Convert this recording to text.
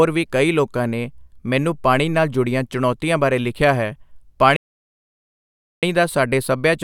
ਵੀ ਕਈ ਲੋਕਾਂ ਨੇ ਮੈਨੂੰ ਪਾਣੀ ਨਾਲ ਜੁੜੀਆਂ ਚੁਣੌਤੀਆਂ ਬਾਰੇ ਲਿਖਿਆ ਹੈ, ਪਾਣੀ ਦਾ ਸਾਡੇ ਸੱਭਿਆਚਾਰ